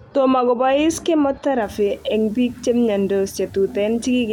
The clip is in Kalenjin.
Tomo kobois Chemotherapy en biik chemyondos chetuten